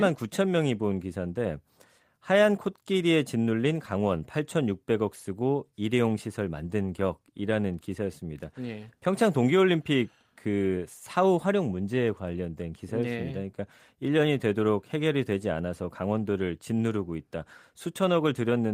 예. 9천 명이 본 기사인데 하얀 코끼리에 짓눌린 강원 8,600억 쓰고 일회용 시설 만든 격이라는 기사였습니다. 예. 평창 동계올림픽 그 사후 활용 문제에 관련된 기사였습니다. 네. 그러니까 1년이 되도록 해결이 되지 않아서 강원도를 짓누르고 있다. 수천억을 들였는데